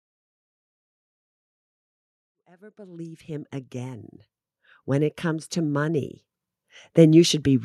but you did it but if you ever believe him again when it comes to money then you should be